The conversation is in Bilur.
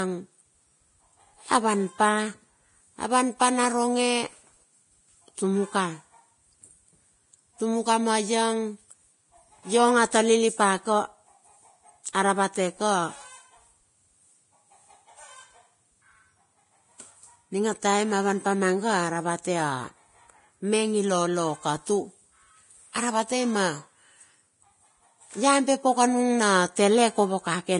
avam pa, avan pa naronge tumuka, utumuka ma lang yong a talili paka aravate ke a. Aning a time aon var pa maga aravate a me ingi lolo okatu, aravetei pia labe peuk anung na telek ap ovokake